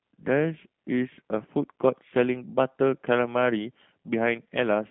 there's is a food court selling Butter Calamari behind Ella's